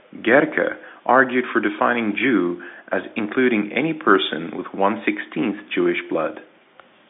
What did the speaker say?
Gercke argued for defining "Jew" as including any person with one-sixteenth Jewish blood.